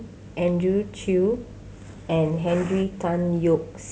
Andrew Chew and Henry Tan Yoke See